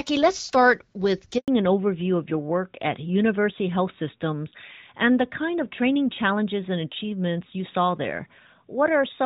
Jackie, let's start with getting an overview of your work at University Health Systems and the kind of training challenges and achievements you saw there. What are some